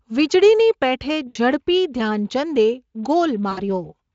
વીજળીની પેઠે ઝડપી, ધ્યાનચંદે ગોલ માર્યો.